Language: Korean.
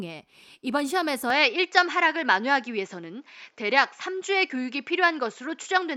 인용해 이번 시험에서의 1점 하락을 만회하기 위해서는 대략 3주의 교육이 필요한 것으로 추정된다고